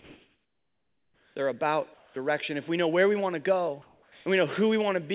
They're about direction. If we know where we want to go, and we know who we want to